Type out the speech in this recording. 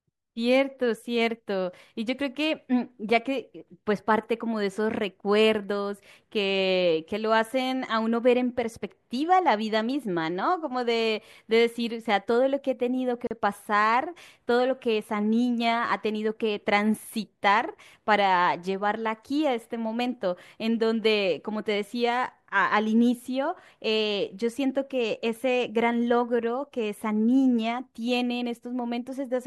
Cierto, cierto. Y yo creo que mm, ya que eh, pues parte como de esos recuerdos que, que lo hacen a uno ver en perspectiva la vida misma, ¿no? Como de, de decir, o sea, todo lo que he tenido que pasar, todo lo que esa niña ha tenido que transitar para llevarla aquí a este momento, en donde, como te decía a- al inicio, eh, yo siento que ese gran logro que esa niña tiene en estos momentos es darse,